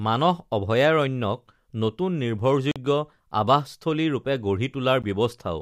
মানস অভয়াৰণ্যক নতুন নিৰ্ভৰযোগ্য আবাসস্থলী ৰূপে গঢ়ি তোলাৰ ব্যৱস্থাও